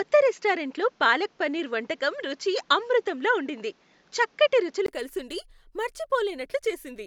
కొత్త రెస్టారెంట్లో పాలక్ పన్నీర్ వంటకం రుచి అమృతంలా ఉండింది, చక్కటి రుచులు కలిసుండి మర్చిపోలేనట్లు చేసింది.